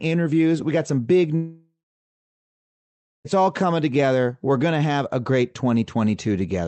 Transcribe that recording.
interviews. We got some big it's all coming together. We're going to have a great 2022 together.